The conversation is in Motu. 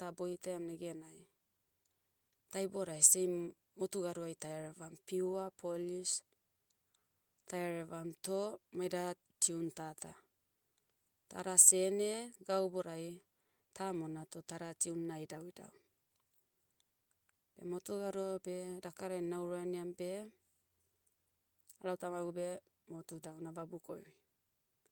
boitaiam negenai, ta ibodai same, motu gadaoai taerevam, pure polis, taerevam toh, maeda, tune tata. Tada sene, gau bodai, tamona toh tada tune na idauidau. Beh motu gado beh daka dain naura eniam beh, lau tamagu beh, motu tauna vabukori.